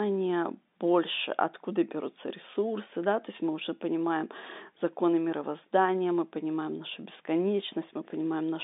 больше, откуда берутся ресурсы, да, то есть мы уже понимаем законы мировоздания, мы понимаем нашу бесконечность, мы понимаем нашу